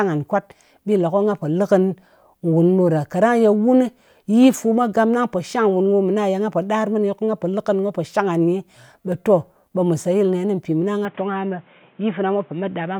ngan kwat. Bi lè ko nga po lɨ kɨnɨ nwùn ɗo ɗa. Kaɗang ye wuni, yi fu mwa gam ɗang po shang nwùn ko mɨna ye nga po ɗar mɨnɨ ko nga po lɨ kɨnɨ, ko pò shang ngan nyi, ɓe to, ɓe mù seyɨl nen. Mpì mɨna ɓe nga tong aha ɓe yi fana mwa po met ɗa ɓe nga